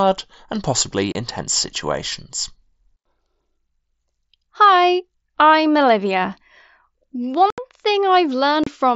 blood, and possibly intense situations. Hi, I'm Olivia. One thing I've learned from